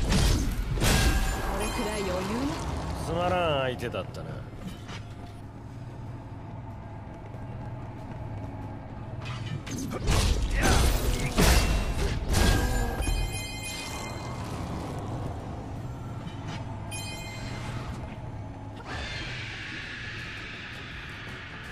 相手だったな